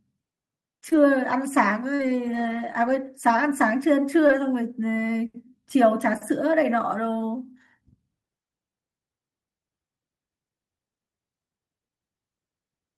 trưa ăn sáng rồi ờ, à quên sáng ăn sáng trưa ăn trưa xong rồi ờ, chiều trà sữa này nọ đồ